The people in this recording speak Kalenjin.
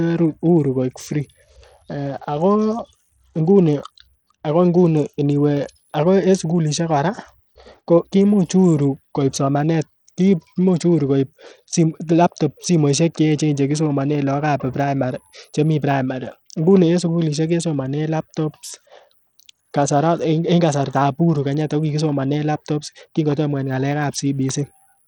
Uhuru koik free ako nguni iniwe en sukulisiek kora ko kimuch Uhuru koib somanet kiib Uhuru simoisiek Che echen Che kisomenen lagok en primary nguni en sukulisiek kisomonen laptops en kasartab Uhuru ko kikisomanen laptops kin kotom koit ngalekab CBC